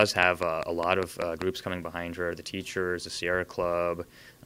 have uh, a lot of uh, groups coming behind her the teachers, the Sierra Club.